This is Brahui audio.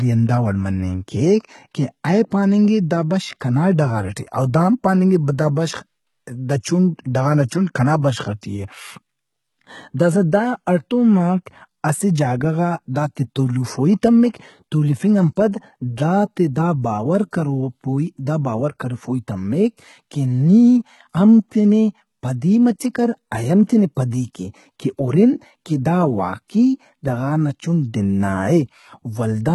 ہندا وڑ مننگ کیک کہ اے پاننگ اے دا بشخ کنا ڈغار ئٹے اودام پاننگ اے دا بشخ دا چھنڈ ڈغارنا چھنڈ کنا بشخ ئٹی اے۔ داسا دا ہڑتوماک اسہ جاگہ غا داتے تُولفوئی تمک۔ تولفنگ آن پد داتے دا باورکرو-فوئی- داکرفوئی تمک کہ نی ہم تینے پدی مچہ کر، اے ہم تینے پدی کے۔ کہ ہُرن کہ دا واقعی ڈغارنا چُھنڈ دنْااے۔ ولدا